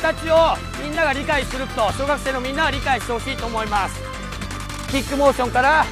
形をみんなが理解すると小学生のみんなは理解してほしいと思いますキックモーションから